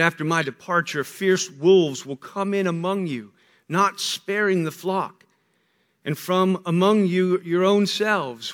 after my departure, fierce wolves will come in among you, not sparing the flock. And from among you, your own selves,